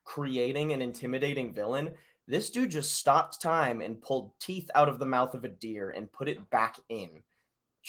creating an intimidating villain, this dude just stopped time and pulled teeth out of the mouth of a deer and put it back in